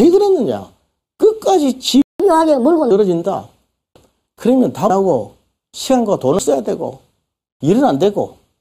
그랬느냐. 끝까지 집요하게 물고 늘어진다. 그러면 답은 나고 오 시간과 돈은 써야 되고 일은 안 되고